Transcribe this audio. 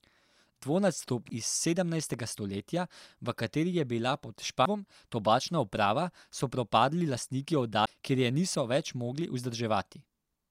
Dvonadstropno iz sedemnajstega stoletja, v kateri je bila pod španskim gospostvom Tobačna uprava, so propadli lastniki oddali ker je niso več mogli vzdrževati.